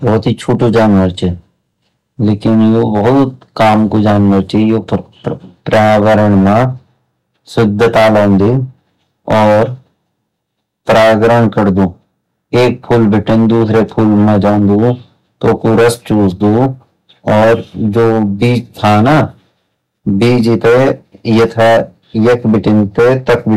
वो तो छोटू जानवर च लेकिन यु भूत कॉमन को जानवर च प्रयवरण माँ शुद्धता लोंदु और एक फूल बितान दूसरे फिफूल माँ जौंदु तोउखु रस चुस्दु और जो बीज था ना बीज तै यख बॉटन तै ताख